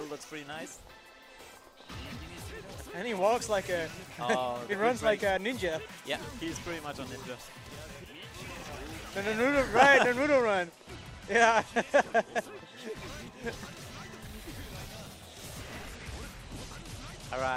looks pretty nice. And he walks like a... Oh, he runs like a ninja. Yeah, he's pretty much a ninja. The Naruto, right, the Naruto run. Yeah. Alright.